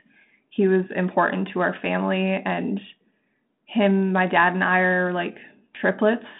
he was important to our family and him my dad and i are like triplets